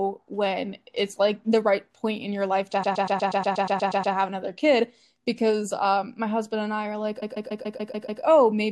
when it's like the right point in your life to have another kid? because um, my husband and I are like, oh, maybe